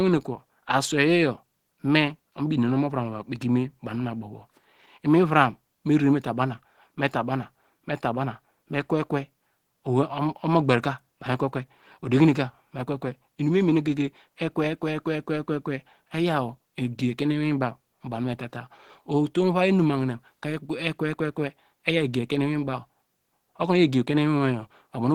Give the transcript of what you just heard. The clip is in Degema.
owene kowo, aswei yor, me, mi bine okonu omoviram mova kpe ki me, mu baw nu me abo- bow, imiviram nu erere me ta ba na, me ta ba na me kwe ekwo, omomogber ka baw me kwe kwe, odegineye ka baw me kwe- kwe. Inum me mene goge me kwe kwe, eyaw egi ekeiny iwin ba, baw nu me tata uto uvai inum mahinam ka ekwe ekwe ekwe, eyaw egi ekiene mu iwin baw okonu oya egi okiene iwiwoyor, oyor ubow nu